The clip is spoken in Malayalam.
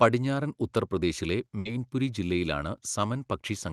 പടിഞ്ഞാറൻ ഉത്തർപ്രദേശിലെ മെയിൻപുരി ജില്ലയിലാണ് സമൻ പക്ഷി